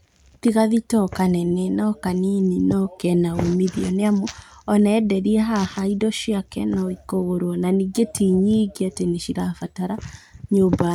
tigathitoo kanene no kanini no kena umithio, nĩ amu ona enderia haha indo ciake no ikũgũrwo ningĩ ti nyingĩ atĩ nĩ irabatara nyũmba